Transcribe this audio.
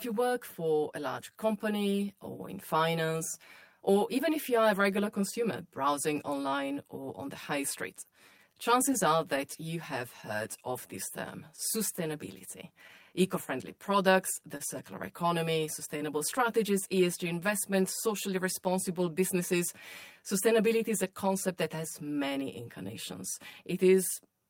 you work for a large company or in finance, or even if you are a regular consumer browsing online or on the high street, chances are that you have heard of this term sustainability. Eco friendly products, the circular economy, sustainable strategies, ESG investments, socially responsible businesses. Sustainability is a concept that has many incarnations, it is